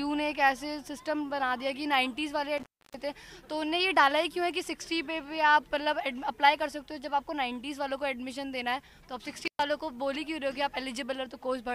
ने एक ऐसे सिस्टम बना दिया कि 90s वाले लेते हैं तो उनने ये डाला ही क्यों है कि 60 पे भी आप मतलब अप्लाई कर सकते हो जब आपको 90s वालों को एडमिशन देना है तो आप 60 वालों को बोली क्यों रहे हो कि आप एलिजिबल हो तो कोर्स भर